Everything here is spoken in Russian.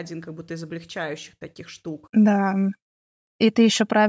один как будто из облегчающих таких штук. Да. И ты еще правильно